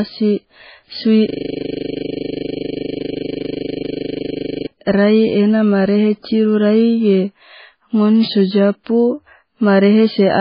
rasi, sui rai ena ma rehe ciru rai ge ngon so capu ma rehe se